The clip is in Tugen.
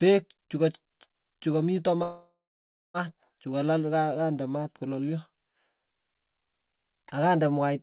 peek chuka chukamito maat chukalale ka- kande maat kolalyo, akende mwaita